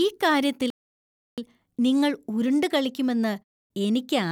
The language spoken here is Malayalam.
കാര്യത്തിൽ നിങ്ങൾ ഉരുണ്ടുകളിക്കുമെന്ന് എനിക്ക്